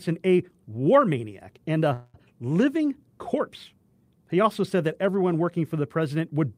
a war maniac and a living corpse. He also said that everyone working for the president would